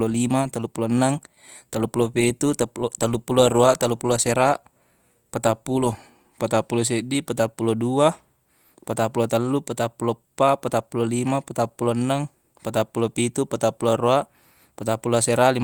lima tellupulo enneng tellupulo fetu tellupulo aruwa tellupulo asera patappulo patappulo seddi patappulo dua patappulo tellu patappulo eppa patappulo lima patappulo enneng patappulo pitu patappulo aruwa patappulo asera